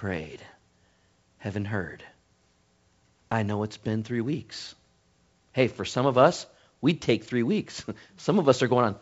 prayed, haven't heard. I know it's been three weeks. Hey, for some of us, we'd take three weeks. some of us are going on